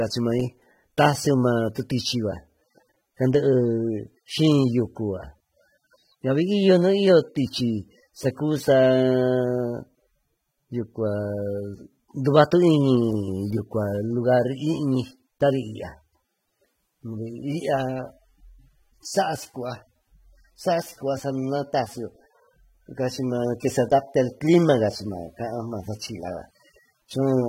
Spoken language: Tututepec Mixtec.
cachimay tasiyo ma tutichy candee syi yucu y yo nuiyo tichy sacuby sa yucua dvatuiñi lugar yñi tari y ya saasicua sanatacio que se adapte al clima cachy mayo cayo ma sachila choo.